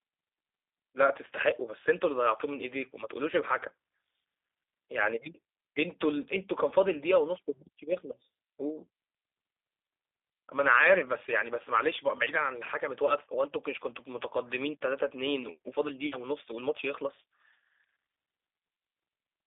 لا تستحقوا بس انتوا اللي ضيعتوه من ايديكم ما تقولوش الحكم يعني إن- انتوا ال... انتوا كان فاضل دقيقة ونص والماتش بيخلص هو ما انا عارف بس يعني بس معلش بقى، بعيدا عن الحكم اتوقف هو انتوا مش كنتوا متقدمين 3 2 وفاضل دقيقة ونص والماتش يخلص